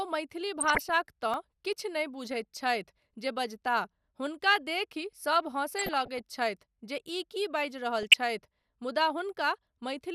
मैथिली भाषाक तँ किछु नहि बुझैत छथि जे बजताह, हुनका देखि सभ हँसय लगैत छथि जे ई की बाजि रहल छथि मुदा हुनका मैथिली